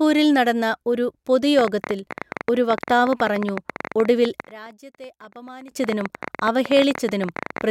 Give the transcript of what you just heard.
നടന്ന ഒരു പൊതുയോഗത്തിൽ ഒരു വക്താവ് പറഞ്ഞു, ഒടുവിൽ രാജ്യത്തെ അപമാനിച്ചതിനും അവഹേളിച്ചതിനും